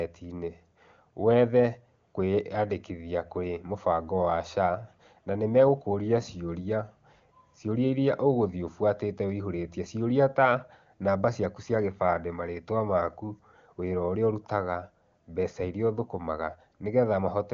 intaneti-inĩ, wethe kũĩandĩkithia kwĩ mũbango wa SHA. Na nĩmegũkũria ciũria, ciũria iria ũgũthiĩ ũbuatĩte ũihũrĩtie, ciũria ta namba ciaku cia gĩbandĩ, marĩtwa maku, wĩra ũrĩa ũrutaga, mbeca iria ũthũkũmaga, nĩgetha mahote